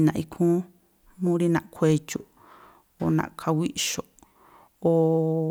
ikhúún mú rí naꞌkhu̱ edxu̱ꞌ, o̱ na̱ꞌkha̱ wíꞌxo̱ꞌ,